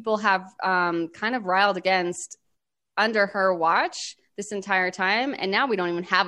people have um, kind of riled against under her watch this entire time. And now we don't even have